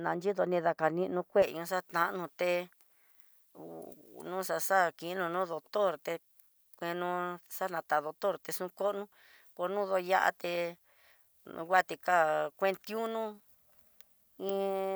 ninanyidoni nika kanino kué, nixantano té ku noxaxa kino no doctor té kueno xanaxa doctor té, kueno xanaxa doctorte xunkono kono no yaté, nonguate ka'á kuenti uno iin